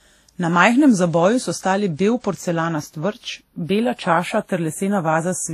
Na majhnem zaboju so stali bel porcelanast vrč, bela čaša ter lesena vaza s